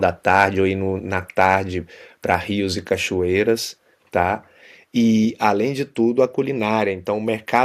da tarde ou ir no- na tarde para rios e cachoeiras, tá? E, além de tudo, a culinária. Então, o mercado